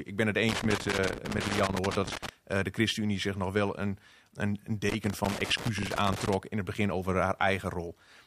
Ik ben het eens met, eh, met Lianne hoor dat eh, de ChristenUnie zich nog wel een, een, een, deken van excuses aantrok in het begin over haar eigen rol.